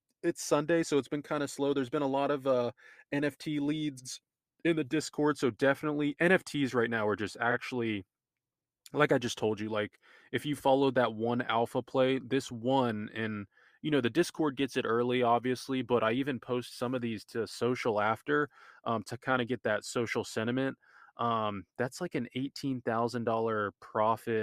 it's Sunday, so it's been kind of slow. There's been a lot of uh, NFT leads in the Discord, so definitely NFTs right now are just actually like I just told you. Like if you followed that one alpha play, this one in you know the discord gets it early obviously but i even post some of these to social after um, to kind of get that social sentiment um, that's like an $18000 profit